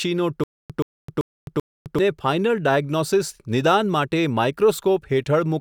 ટુકડો એને final diagnosis નિદાન માટે માઇક્રોસ્કોપ હેઠળ